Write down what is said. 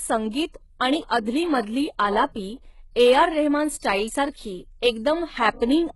संगीत आणि अधलीमधली आलापी ए आर रेहमान स्टाईलसारखी एकदम हॅपनिंग